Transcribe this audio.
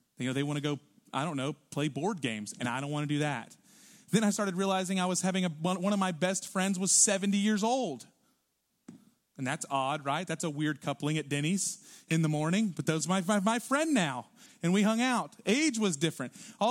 You know, they want to go, I don't know, play board games, and I don't want to do that. Then I started realizing I was having a, one of my best friends was 70 years old. And that's odd, right? That's a weird coupling at Denny's in the morning. But those my, my, my friend now. And we hung out. Age was different.